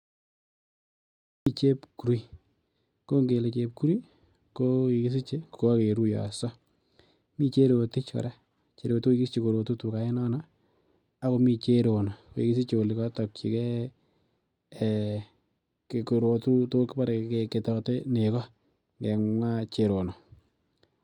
kokorir mii Chepkurui ko ngele Chepkurui ko kikisiche kokokeruiyoso, mii Cherotich kora, Cherotich kokisiche korotu tuga en nono akomii Cherono nekikisiche olikotoktyigee korotu to kibore keketote nego en Cherono.